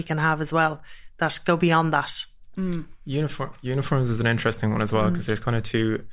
can have as well that go beyond that. Mm. Uniform uniforms is an interesting one as well because mm. there's kind of two